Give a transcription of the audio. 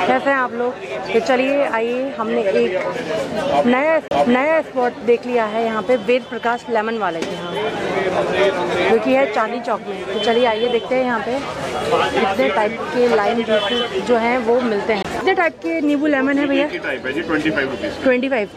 हैं आप लोग तो चलिए आइए हमने एक नया स्पॉट देख लिया है यहाँ पे वेद प्रकाश लेमन वाले के यहाँ क्योंकि है चांदी चौक में तो चलिए आइए देखते हैं यहाँ पे कितने टाइप के लाइन जूसेस जो हैं वो मिलते कितने टाइप के नींबू लेमन है भैया ट्वेंटी फाइव